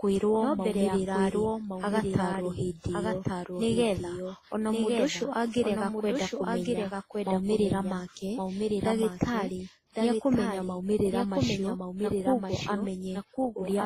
no mbere ya kwĩrwo maumĩrĩra-rĩ, agatarwo hĩndĩ ĩo nĩ getha ona mũndũ ũcio angĩenda kũrega kũmenya maumĩrĩra make-rĩ ndagĩtarĩ nĩekũmenya maumĩrĩra macio nakũoguo